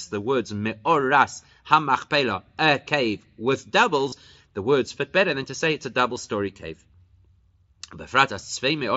the words me'oras hamachpela a cave with doubles. The words fit better than to say it's a double story cave. me'oras